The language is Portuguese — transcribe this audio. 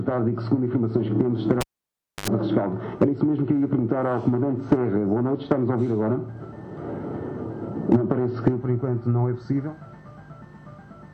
tarde e que, segundo informações que temos, estará de rescaldo. Era isso mesmo que eu ia perguntar ao Comandante Serra. Boa noite, Estamos a ouvir agora? Não parece que, por enquanto, não é possível.